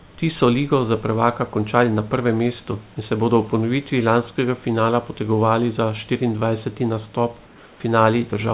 Ti so ligo za prvaka končali na prvem mestu in se bodo v ponovitvi lanskega finala potegovali za štiriindvajseti nastop v finalih